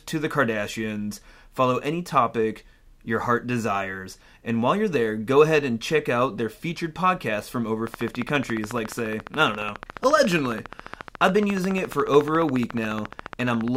to the Kardashians, follow any topic your heart desires. And while you're there, go ahead and check out their featured podcasts from over 50 countries, like, say, I don't know, allegedly. I've been using it for over a week now, and I'm